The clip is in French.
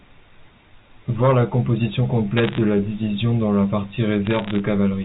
Voir la composition complète de la division dans la partie réserve de cavalerie.